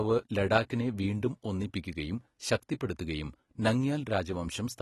ലഡാക്കിനെ വീണ്ടും ഒന്നിപ്പിക്കുകയും ശക്തിപ്പെടുത്തുകയും നംഗ്യാൽ രാജവംശം